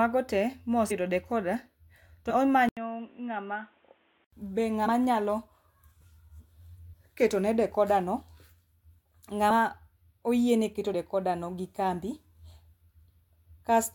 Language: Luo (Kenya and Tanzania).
mago tee moseyudo decoder to omanyo ngama be ngama nyalo ketone decoder no ng'ama oyiene keto decoder no gi kambi kasto